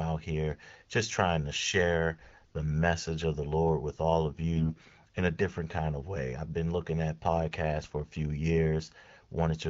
out here just trying to share the message of the Lord with all of you in a different kind of way. I've been looking at podcasts for a few years, wanted to